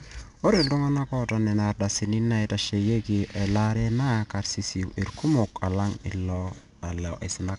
ore iltung'anak oota nena ardasini naaitasheiki elaare naa karsisi irkumok alang lelo aisinak